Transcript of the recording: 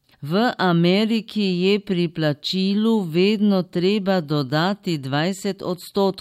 V Ameriki je pri plačilu vedno treba dodati dvajset odstotkov.